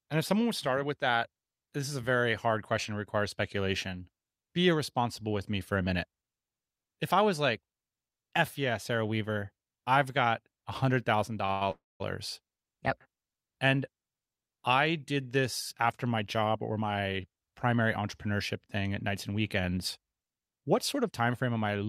And if someone started with that, this is a very hard question, requires speculation. Be irresponsible with me for a minute. If I was like, F yeah, Sarah Weaver, I've got $100,000. Yep. And I did this after my job or my primary entrepreneurship thing at nights and weekends. What sort of time frame am I